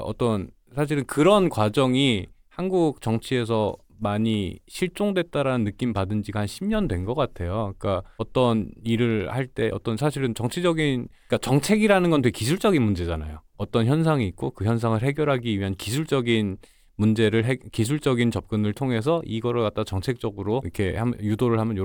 어떤 사실은 그런 과정이 한국 정치에서 많이 실종됐다라는 느낌 받은 지가 한 10년 된 것 같아요. 그러니까 어떤 일을 할 때 어떤 사실은 정치적인 그러니까 정책이라는 건 되게 기술적인 문제잖아요. 어떤 현상이 있고 그 현상을 해결하기 위한 기술적인 문제를 해, 기술적인 접근을 통해서 이거를 갖다 정책적으로 이렇게 하면, 유도를 하면